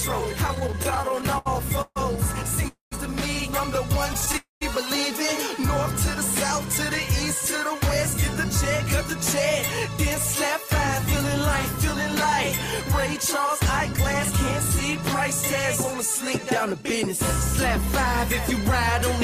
how about on all leg of the jet, then slap five, feeling light, feeling light. Ray Charles eyeglass, can't see price tags. Wanna slick down the business. Slap five if you ride on